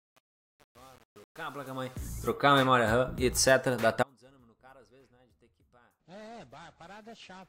troca de plataforma, trocar a placa-mãe, trocar a memória RAM e etc. Dá até chata.